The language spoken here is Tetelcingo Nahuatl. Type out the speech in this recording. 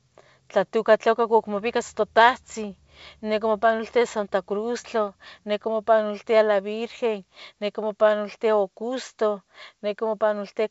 tlahtoua tlauca ihcuac ualmobicas totahtzin, nica mopanoltis Santa Cruztla, nica mopanoltia la Virgen, nica mopanoltia Augusto, nica mopanoltia